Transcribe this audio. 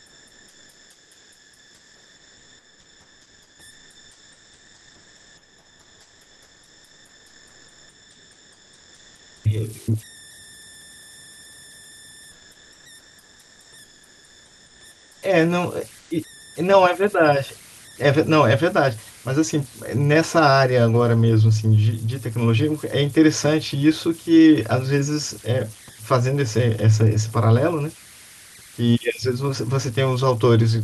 É, É, não, e- e não é verdade. É, ve- não, é verdade. Mas assim, nessa área agora mesmo, assim, de, de tecnologia, é interessante isso que às vezes é, fazendo esse, essa- esse paralelo, né? Que às vezes você, você tem os autores,